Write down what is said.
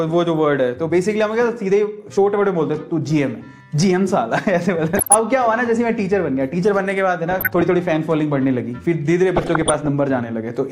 वो वो जो वर्ड है तो बेसिकली हम क्या सीधे शॉर्ट वर्ड में बोलते तू जीएम है जी हम साल ऐसे बोलते अब क्या हुआ ना जैसे मैं टीचर बन गया टीचर बनने के बाद है ना थोड़ी थोड़ी फैन फॉलोइंग बढ़ने लगी फिर धीरे धीरे बच्चों के पास नंबर जाने लगे तो